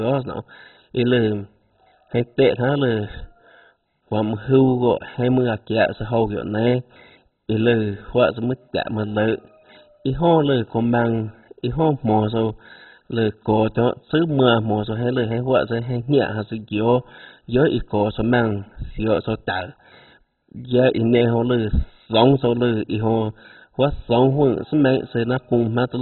guiohàs nonê iâ lùã jeinhâ téhã jnanhà lùã çuanhå mønã juâ goè jeinhâ mønâ aã çiahå søã jouã guióå nénâ iã lùã juáhã mønâ tiáhå mønã løhå iâ jonà lùã çounã maønã iâ jonà jmonå tsouã lùã çoå tionhâ tsùà manã jmonå tsouã jeinhâ lùã jeinhâ jñianè tsøã guióâ guiohà iã çoå tsouã maùnã ziohå tsouã taùå guiaâ iã enã jonã lùã zoúnâtsouã lùã iã jonã juáhà zoúnâ juøè sùà meinhâ søã nanâ çuunã jmaønâ tuã